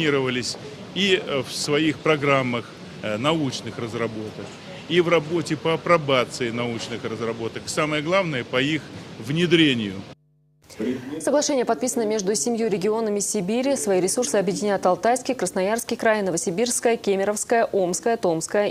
координировались и э, в своих программах э, научных разработок, и в работе по апробации научных разработок. Самое главное, по их внедрению. Соглашение подписано между семью регионами Сибири. Свои ресурсы объединят Алтайский, Красноярский край, Новосибирская, Кемеровская, Омская, Томская,